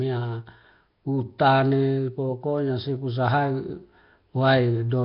utane pokonyanya sepusaha wai